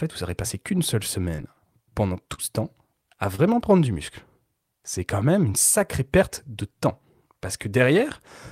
fait, vous n'aurez passé qu'une seule semaine pendant tout ce temps à vraiment prendre du muscle c'est quand même une sacrée perte de temps. Parce que derrière,